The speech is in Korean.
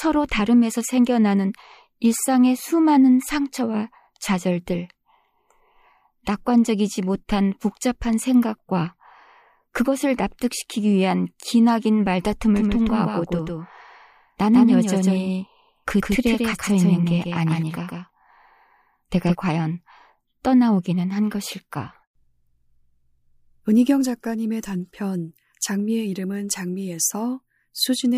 서로 다름에서 생겨나는 일상의 수많은 상처와 좌절들, 낙관적이지 못한 복잡한 생각과 그것을 납득시키기 위한 기나긴 말다툼을 통과하고도 나는 여전히 그 틀에 갇혀 있는 게 아닐까? 내가 과연 떠나오기는 한 것일까? 은희경 작가님의 단편 장미의 이름은 장미에서 수진의